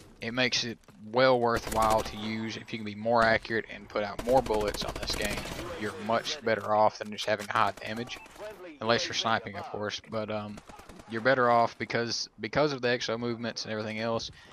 it makes it well worthwhile to use. If you can be more accurate and put out more bullets on this game, you're much better off than just having high damage, unless you're sniping, of course. But um, you're better off because because of the exo movements and everything else.